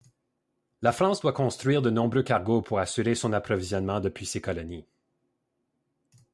La France doit construire de nombreux cargos pour assurer son approvisionnement depuis ses colonies.